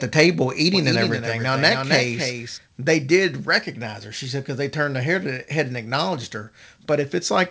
the table eating and everything now in that case they did recognize her she said because they turned their head and acknowledged her but if it's like